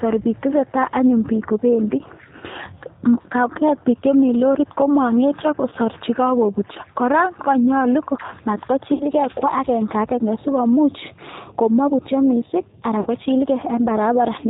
bike. Tesetai anyun biik kobendii. Anget bik chemi lorit konongetyoo kosoor chekokobutyoo. kora ko konyolu komatkochilgei, kwo agenge agenge, sikomuch komobutyo missing anan kochilgei en barabara